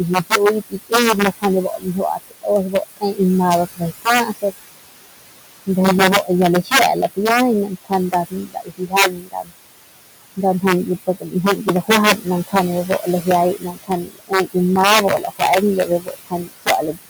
ru bu kuaju kuatsat bijiy ya bu laxuelat ya nda ki xiljiañ nda ju ki dajuajan ni kjuande be bu lajiay lame ki nma lajueng bu laxuelat